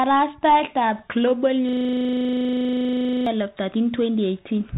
Kabarastaet ab Global 12/03/2018